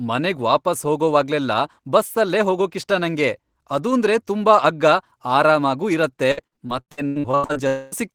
ಮನೆಗ್ ವಾಪಸ್ ಹೋಗೋವಾಗ್ಲೆಲ್ಲ ಬಸ್ಸಲ್ಲೇ ಹೋಗೋಕಿಷ್ಟ ನಂಗೆ. ಅದೂಂದ್ರೆ ತುಂಬಾ ಅಗ್ಗ, ಆರಾಮಾಗೂ ಇರತ್ತೆ ಮತ್ತೆ ನಂಗ್ ಹೊಸ